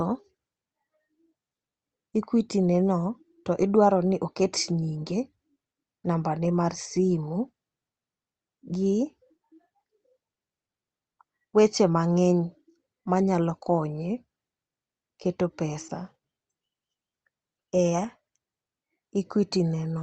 equity ne no, idwaro ni oket nyinge, namba ne mar simo gi weche mang'eny manyalo konye keto pesa e equity ne no.